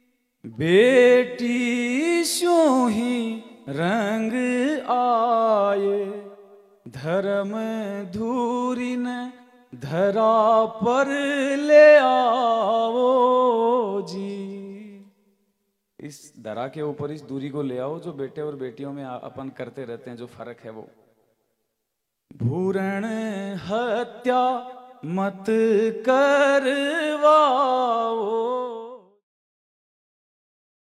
बेटी रंग आए धर्म धूरी ने धरा पर ले आओ जी इस धरा के ऊपर इस दूरी को ले आओ जो बेटे और बेटियों में अपन करते रहते हैं जो फर्क है वो भूरण हत्या मत करवाओ जी